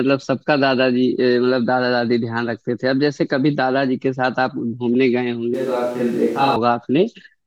मतलब सबका दादाजी ए, मतलब दादा दादी ध्यान रखते थे अब जैसे कभी दादाजी के साथ आप घूमने गए होंगे तो आखिर देखा होगा आपने